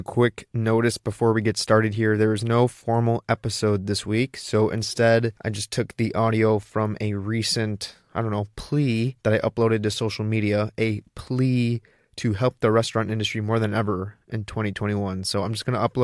quick notice before we get started here. There is no formal episode this week, so instead, I just took the audio from a recent, I don't know, plea that I uploaded to social media, a plea to help the restaurant industry more than ever in 2021. So I'm just going to upload